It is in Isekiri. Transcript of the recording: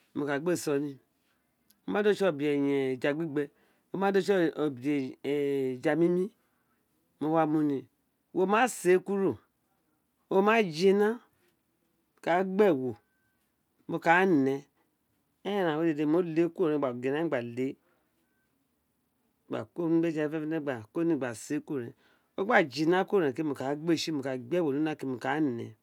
mo ka gbe sọ nr oma do tsl éè obeyen eja gbi gbe oma do tsl ee eya mi mi mo wa mu nr wo ma si ee kuro o ma jina loo ka gba ewo mo ka nee eren eran we dede mo le kuro gba gl eran dede kba ko nr eja we fenefene gba mu nr gba si ee kuru o gha jina kuro ren mo ka gbl ee tsl ke me ira gbe ewo we nl una ke